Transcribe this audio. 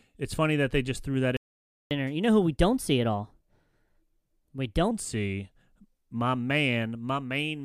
it's funny that they just threw that in there. You know who we don't see at all? We don't see my man, my main